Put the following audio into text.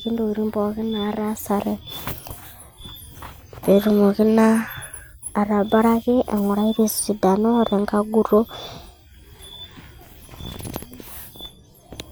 ntokitin pookin naatasate peetumoki naa atabaraki aing'urai tesidano o tenkaguto.